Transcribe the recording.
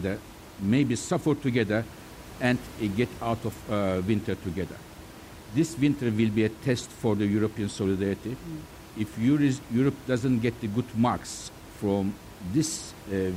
maybe suffer together, and uh, get out of uh, winter together. This winter will be a test for the European solidarity. Mm. If Europe doesn't get the good marks from this uh, uh,